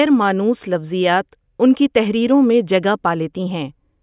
مانوس لفظیات ان کی تحریروں میں جگہ پالیتی ہیں